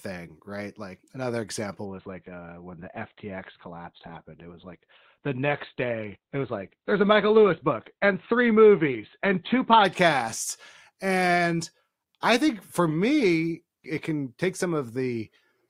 thing, right? Like another example was like uh, when the FTX collapse happened. It was like the next day, it was like there's a Michael Lewis book and three movies and two podcasts. And I think for me, it can take some of the